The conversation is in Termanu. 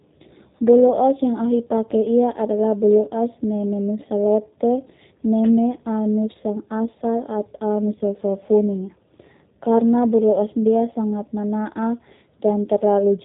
Buloas yang au hi pake ia adalah buloas neme nusa lonte neme au nusa asal atau au nusa fuafuni, karena buloas ndia sangat mana'a dan terlalu